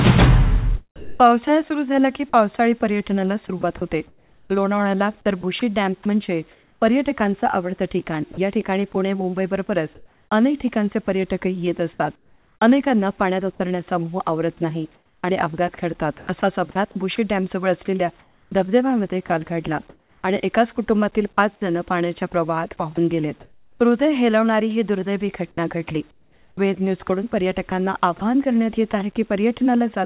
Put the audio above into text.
पावसाळा सुरू झाला की पावसाळी पर्यटनाला सुरुवात होते लोणावळ्याला तर भुशी डॅम्प म्हणजे पर्यटकांचं आवडतं ठिकाण या ठिकाणी पुणे मुंबईबरोबरच अनेक ठिकाणचे पर्यटकही येत असतात अनेकांना पाण्यात उतरण्याचा मोह आवरत नाही आणि अपघात घडतात असाच अपघात भुशी डॅमजवळ असलेल्या धबधब्यामध्ये काल घडला आणि एकाच कुटुंबातील पाच जण पाण्याच्या प्रवाहात वाहून गेलेत हृदय हेलवणारी ही दुर्दैवी घटना घडली वेद न्यूजकडून पर्यटकांना आवाहन करण्यात येत आहे की पर्यटनाला